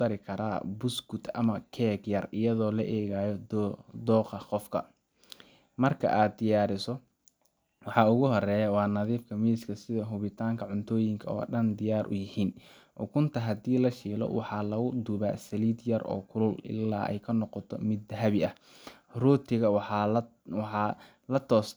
dari karaa buskud ama keeg yar, iyadoo la eegayo dookha qofka. Marka aad diyaariso, waxa ugu horreeya waa nadiifinta miiska iyo hubinta in cuntooyinka oo dhan diyaar yihiin. Ukunta, haddii la shiilayo, waxaa lagu dubaa saliid yar oo kulul, ilaa ay ka noqoto mid dahabi ah. Rootiga waxaa la toostaa